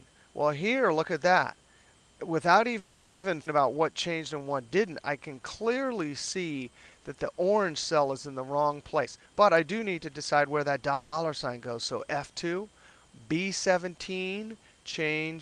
Well, here, look at that. Without even about what changed and what didn't, I can clearly see that the orange cell is in the wrong place. But I do need to decide where that dollar sign goes. So F2, B17 changed